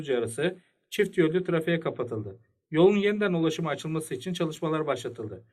Düzce arası çift yönlü trafiğe kapatıldı. Yolun yeniden ulaşıma açılması için çalışmalar başlatıldı.